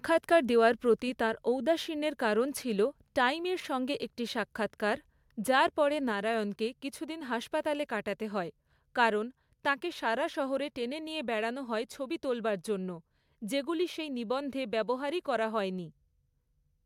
সাক্ষাৎকার দেওয়ার প্রতি তাঁর ঔদাসীন্যের কারণ ছিল 'টাইম' এর সঙ্গে একটি সাক্ষাৎকার, যার পরে নারায়ণকে কিছুদিন হাসপাতালে কাটাতে হয় কারণ তাঁকে সারা শহরে টেনে নিয়ে বেড়ানো হয় ছবি তোলবার জন্য, যেগুলো সেই নিবন্ধে ব্যবহারই করা হয়নি।